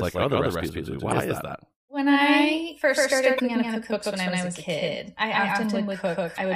like other recipes would do. Why is that? When I first started cooking out of cookbooks when I was a kid, I often would cook, I